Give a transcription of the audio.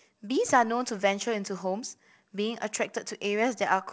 bees are known to venture into homes being attracted to areas that are cool